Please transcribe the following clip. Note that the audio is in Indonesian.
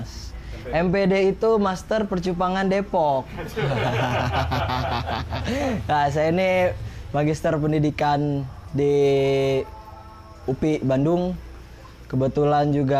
MPD itu Master Percupangan Depok. nah, saya ini Magister Pendidikan di UPI Bandung. Kebetulan juga